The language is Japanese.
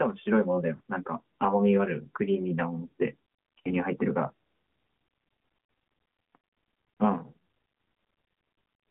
多分白いものだよ。なんか甘みがある、クリーミーなものって、乳入ってるから。うん。